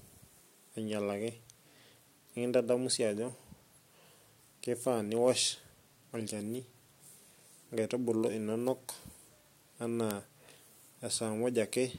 ainyialaki nikintadamu sii ajo kifaa niwosh olchani inkaitubulu inonok anaa esaa muj ake